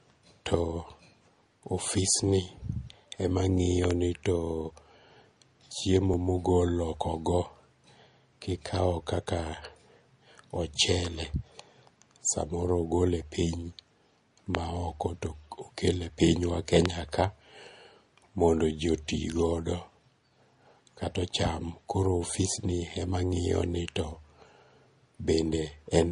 to ofisni emangi'yo too chiemo ma ogol hoko go kikawo kaka ochele samoro ogole e piny maoko to okele e pinywa ma Kenya ka mondo ji otigodo kata ocham, koro ofisni ema ngi'yo to be en